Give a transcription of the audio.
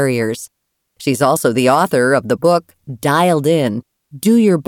barriers. She's also the author of the book Dialed In Do Your